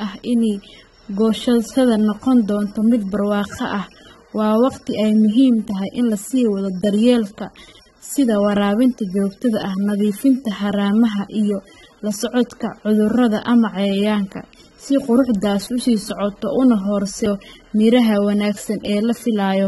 oo ah in goosashada noqon doonto mid barwaaqo ah. Waa waqti ay muhiim tahay in la sii wado daryeelka, sida waraabinta joogtada ah, nadiifinta haramaha, iyo la socodka cudurrada ama cayayaanka, si quruxdaasi u sii socoto una horseedo miraha wanaagsan ee la filayo.